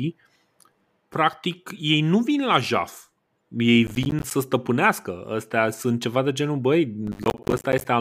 practic, ei nu vin la jaf. Ei vin să stăpânească. Astea sunt ceva de genul, băi, locul ăsta este al